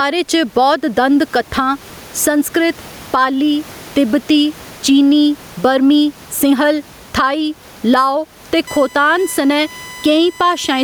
बारे च बौद्ध दंद कत्थां संस्कृत, पाली, तिब्बती, चीनी, बर्मी, सिंहल, थाई, लाओ ते खोतान सनै केईं भाशाएं